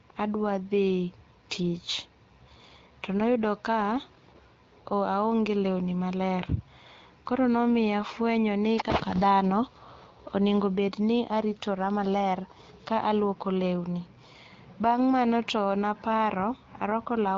adwa thi tich to noyudo ka aonge lewni maler, koro ne omiya afwenyo ni kaka thano, onegobeg ni aritota maler ka aluoko lewni, bang' mano to maparo ka arwako law